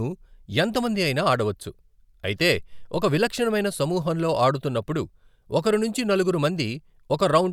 ఎంతమంది అయినా ఆడవచ్చు, అయితే ఒక విలక్షణమైన సమూహంలో ఆడుతున్నపుడు, ఒకరు నుంచి నలుగురు మంది ఒక రౌండ్